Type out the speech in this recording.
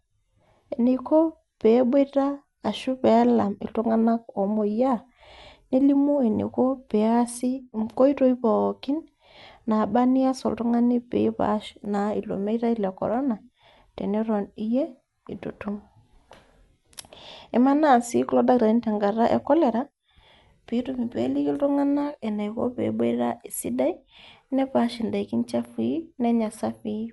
eniko peboita ashu pelam iltung'anak omoyiaa, nelimu eniko peesi inkoitoi pookin, naba nias oltung'ani pipaash naa ilo meitai le corona, teneton iyie itu itum. Emanaa si kulo dakitarini tenkata e cholera, peliki iltung'anak enaiko peboita esidai, nepaash idaiki chafui, nenya safii